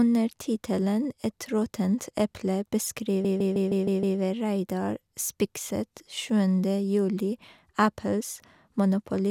Under tittelen «Et råttent eple» beskriver Reidar Spigseth 7. juli Apples